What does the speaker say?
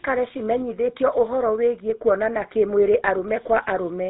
ciikare cimenyithĩtio ũhoro wĩĩgiĩ kuonana kĩ mwĩrĩ arũme kwa arũme